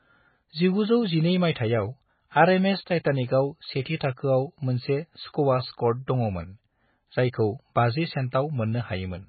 1912 मायथाइयाव, आरएमएस टाइटेनिकआव सेथि-थाखोआव मोनसे स्क्वास क'र्ट दङमोन, जायखौ 50 सेन्टाव मोननो हायोमोन।